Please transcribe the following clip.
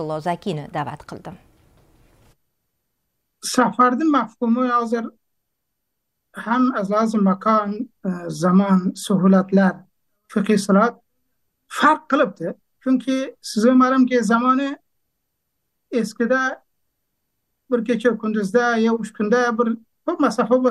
zakini da'vat qildim safarni mafhumi hozir ham azozi makon e, zamon suhulatlar fiqiy fark kılıptı. Çünkü size umarım ki zamanı eskide bir keçe kunduzda ya üç günde bir bu mesafe olması